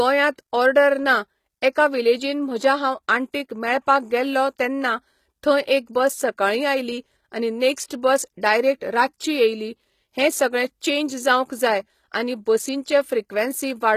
गोंयांत ऑर्डर ना एका विलेजीन म्हज्या हांव आंटीक मेळपाक गेल्लो तेन्ना थंय एक बस सकाळी आयली आनी नॅक्स्ट बस डायरेक्ट रातची येयली हें सगळें चेंज जावंक जाय आनी बसींचें फ्रिक्वेंसी